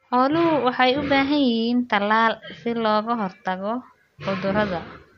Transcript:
Xooluhu waxay u baahan yihiin talaal si looga hortago cudurrada.